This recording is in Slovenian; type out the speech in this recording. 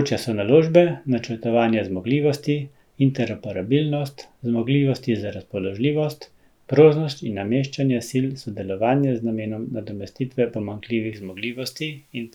so naložbe, načrtovanje zmogljivosti, interoperabilnost, zmogljivosti za razpoložljivost, prožnost in nameščanje sil, sodelovanje z namenom nadomestitve pomanjkljivih zmogljivosti in